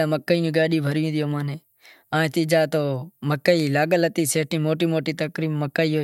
مکئی روں گاڈیوں بھرنڑیوں